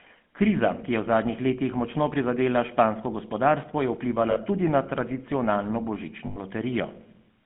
Kriza, ki je v zadnjih letih močno prizadela špansko gospodarstvo, je vplivala tudi na tradicionalno božično loterijo.